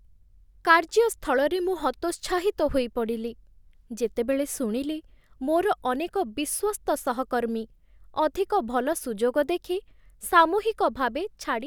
କାର୍ଯ୍ୟସ୍ଥଳରେ ମୁଁ ହତୋତ୍ସାହିତ ହୋଇପଡ଼ିଲି, ଯେତେବେଳେ ଶୁଣିଲି ମୋର ଅନେକ ବିଶ୍ୱସ୍ତ ସହକର୍ମୀ ଅଧିକ ଭଲ ସୁଯୋଗ ଦେଖି ସାମୂହିକ ଭାବେ ଛାଡ଼ି